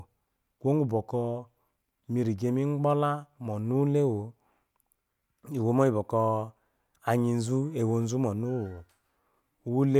kuwo bwɔkwɔ mi rige mi gboola mu onu uwu ule wu, mu iwomo lyi bwɔ kwɔ anyinzu ewonzu mu ɔnu uwulewu,